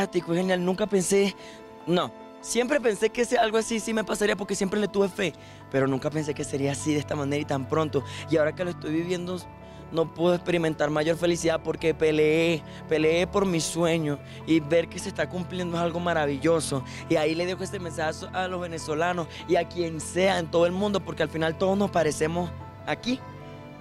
genial. Nunca pensé, no, Siempre pensé que algo así sí me pasaría porque siempre le tuve fe, pero nunca pensé que sería así de esta manera y tan pronto. Y ahora que lo estoy viviendo, no puedo experimentar mayor felicidad porque peleé, peleé por mi sueño y ver que se está cumpliendo es algo maravilloso. Y ahí le dejo este mensaje a los venezolanos y a quien sea en todo el mundo porque al final todos nos parecemos aquí.